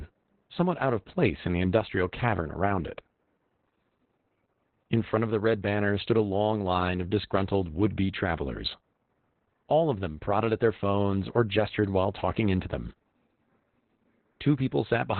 somewhat out of place in the industrial cavern around it. In front of the red banner stood a long line of disgruntled would be travelers, all of them prodded at their phones or gestured while talking into them. Two people sat